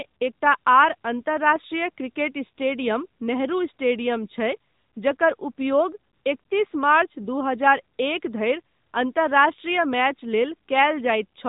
एकटा आर अन्तर्राष्ट्रीय क्रिकेट स्टेडियम नेहरू स्टेडियम छै, जकर उपयोग एकतीस मार्च दू हजार एक धरि अन्तर्राष्ट्रीय मैच लेल कयल जाइत